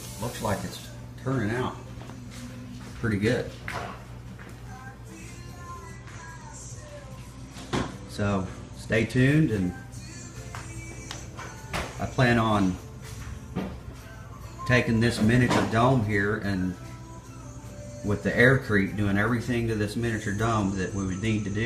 looks like it's turning out pretty good. So stay tuned and I plan on taking this miniature dome here and with the aircrete doing everything to this miniature dome that we would need to do